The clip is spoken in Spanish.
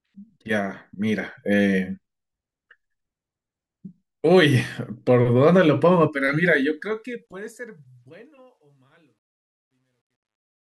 Ya, mira, eh, uy, ¿por dónde lo pongo? Pero mira, yo creo que puede ser bueno o malo, primero que nada.